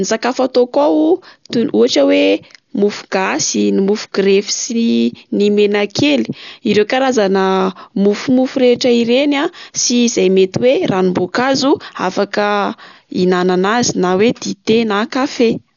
ny sakafo ataoko ao toy ny ohatra oe ny mofo gasy, ny mofo grefy sy ny ny menakely. Ireo karazana mofomofo rehetra ireny a sy izay mety oe ranom-boakazo afaka hinanana azy na oe dite na kafe.